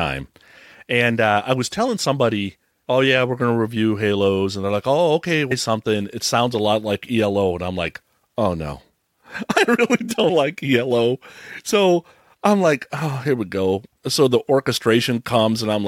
time. And uh, I was telling somebody, oh, yeah, we're going to review Halos. And they're like, oh, okay, something, it sounds a lot like ELO. And I'm like, oh, no, I really don't like ELO. So I'm like, oh, here we go. So the orchestration comes, and I'm